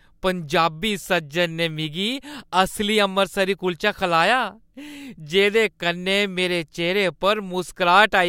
पंजाबी सज्जन ने मिगी असली अमृतसरी कुलचा खलाया जेह्दे कन्नै मेरे चेह्‌रे उप्पर मुसकराहट